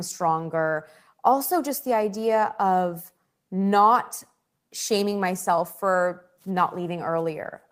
stronger. Also, just the idea of not shaming myself for not leaving earlier.